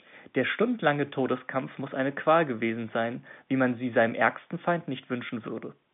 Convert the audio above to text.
Der stundenlange Todeskampf muss eine Qual gewesen sein, wie man sie seinem ärgsten Feind nicht wünschen würde.